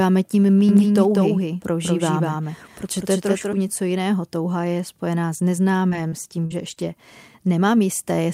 tím méně touhy prožíváme. Protože to je trošku něco jiného. Touha je spojená s neznámém, s tím, že ještě nemám jisté,